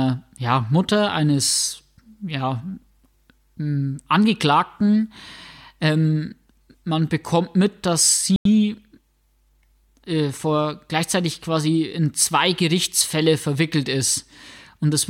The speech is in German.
ja, Mutter eines ja, Angeklagten. Ähm, man bekommt mit, dass sie äh, vor gleichzeitig quasi in zwei Gerichtsfälle verwickelt ist. Und es